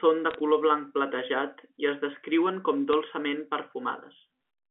són de color blanc platejat i es descriuen com dolçament perfumades.